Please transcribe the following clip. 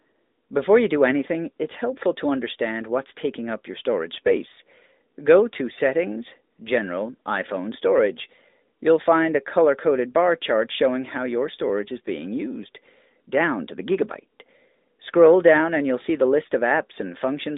Before you do anything, it's helpful to understand what's taking up your storage space. Go to Settings, General, iPhone Storage. You'll find a color coded bar chart showing how your storage is being used, down to the gigabyte. Scroll down and you'll see the list of apps and functions